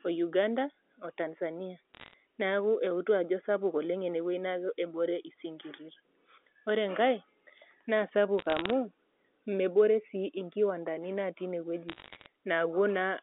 oUganda , oTanzania neeku euto ajo sapuk enewueji neeku kebore sinkir .Ore enkae naa sapuk amu mebore sii inkiwandani natii inewueji napuo naa